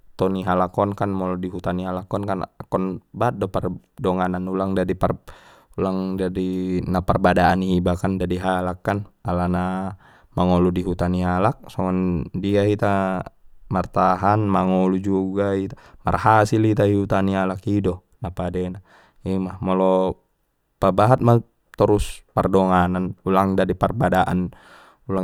ni halak on kan molo ni huta ni alak on kan akkon bahat do pardonganan ulang dadi na parbadaan ni hiba kan dadi halak kan alana mangolu di huta ni halak songon dia hita martahan mangolu juo marhasil hita i huta ni alak ido napade na ima molo pabahat ma torus pardonganan ulang dadi parbadaan ulang